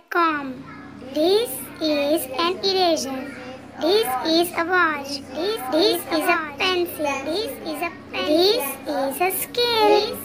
comb. This is an eraser. This is a watch. This is a pencil. This is a scale.